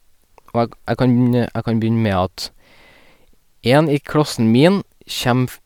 Og eg jeg kan jeg kan begynne med at en i klassen min kjem f